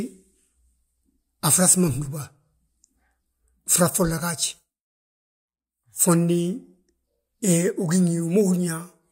a fras ma fdúba, fras folla gaaj, fondi he ugí ngi wi ma húrin yaa,